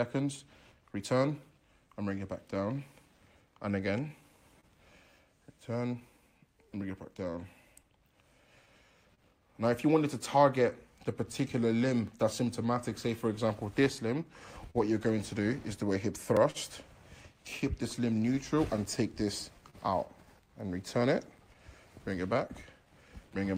seconds. Return and bring it back down. And again. Return and bring it back down. Now if you wanted to target the particular limb that's symptomatic, say for example this limb, what you're going to do is do a hip thrust, keep this limb neutral and take this out and return it, bring it back, bring it